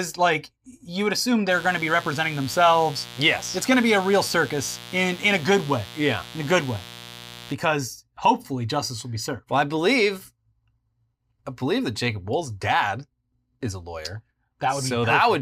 like you would assume they're going to be representing themselves. Yes, it's going to be a real circus in in a good way. Yeah, in a good way, because hopefully justice will be served. Well, I believe, I believe that Jacob Wohl's dad is a lawyer. That would so perfect. that would